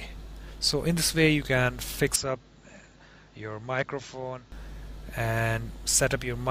so in this way you can fix up your microphone and set up your